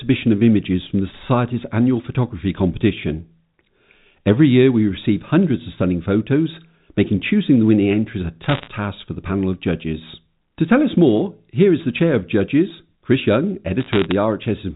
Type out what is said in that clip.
exhibition of images from the Society's annual photography competition. Every year we receive hundreds of stunning photos, making choosing the winning entries a tough task for the panel of judges. To tell us more, here is the chair of judges, Chris Young, editor of the RHS's